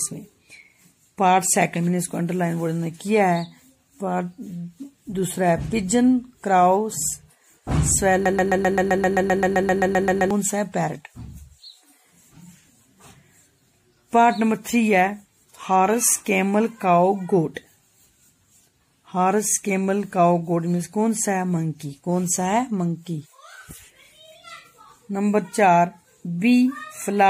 इसमें part second मैंने इसको अंडरलाइन वर्ड ने किया है पार्ट दूसरा है पिजन क्राउस स्वेलो कौन सा है पैरट पार्ट नंबर थ्री है horse camel cow goat horse camel cow goat means कौन सा है मंकी कौन सा है मंकी नंबर चार बी फ्लाई